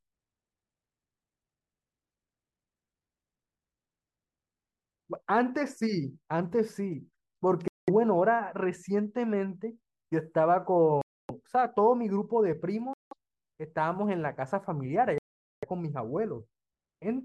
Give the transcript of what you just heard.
Antes sí, antes sí, porque bueno, ahora recientemente yo estaba con, o sea, todo mi grupo de primos estábamos en la casa familiar allá con mis abuelos.